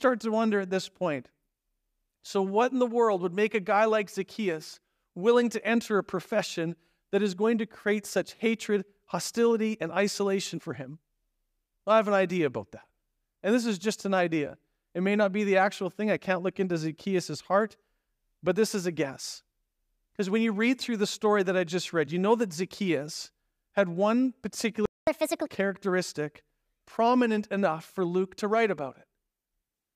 start to wonder at this point so, what in the world would make a guy like Zacchaeus willing to enter a profession that is going to create such hatred hostility and isolation for him. I have an idea about that. And this is just an idea. It may not be the actual thing. I can't look into Zacchaeus' heart, but this is a guess. Because when you read through the story that I just read, you know that Zacchaeus had one particular physical characteristic prominent enough for Luke to write about it.